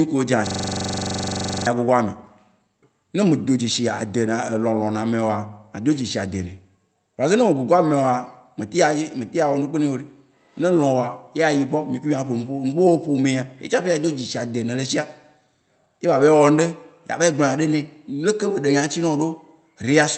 nuke wó dzeashi agogo ame. Nɛ me do dzesi ade ne- lɔlɔ ne amea oa, ma ado dzesi ade nɛo. Parce que ne menɔ du ku amea oa, mete ya- meta ya wɔ nu kudoe ɖe. Ne elɔ wòa, yeayi egbɔ. Mikui mía po nupo. Nupo popo mea, ye tsaƒe ado dzeshi ade yi ne le eshia. Ye bea vayi wɔ nuɖe, avayi gblɔ ne-ɖeke be ɖo nya ŋutsi nawò ɖo,